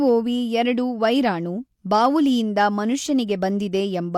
CoV ಎರಡು ವೈರಾಣು ಬಾವುಲಿಯಿಂದ ಮನುಷ್ಯನಿಗೆ ಬಂದಿದೆ ಎಂಬ